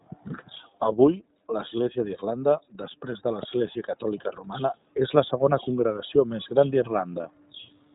Avui l'Església d'Irlanda, després de l'Església Catòlica Romana, és la segona congregació més gran d'Irlanda.